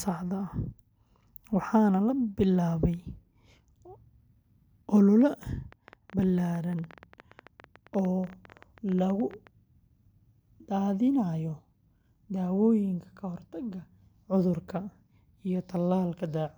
saxda ah, waxaana la bilaabay ol’ole ballaaran oo lagu daadinayo dawooyinka kahortagga cudurka iyo talaalka